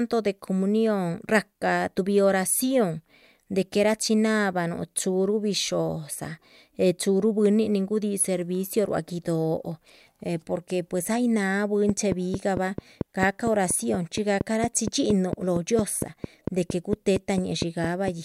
canto de comunión rahca tuhbi oración de que rachinabahanuh chuhuruh bisho´dza, eh chuhuruh bwínin nin gudíh servicio ruá guido´, eh porque pues ay náha bwín chéhe bigah bah gahca oraciónchxi gahca gachidxihinuh lóho dhxióoza de que guhutehetañih shigáhabah